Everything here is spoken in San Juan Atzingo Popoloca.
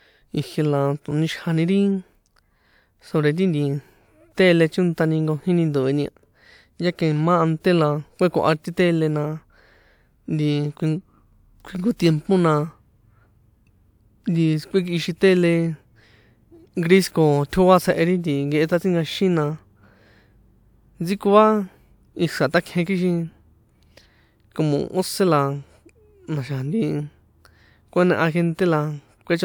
Ijie la tsonixjani ri, sobre ri nti tele chónṭani nkojíni ndꞌo̱eni a, imá ante la kꞌuekoha ri tele a, nti kui kjui jnko tiempo na nti kue kꞌixin tele gris ko tjóá tsjehe, ri nkehe ṭatsinkaxin na ntsikoa ixra̱ takjen kixin como óse la na̱xa̱ nti kue noeha jente la